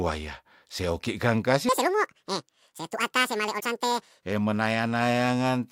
waya seoki kang kase selumo heh setua tas semaleo- leosan te hemenaya- nayangante